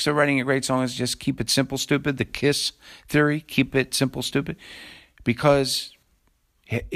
of writing a great song is just keep it simple, stupid. The kiss theory, keep it simple, stupid. Because if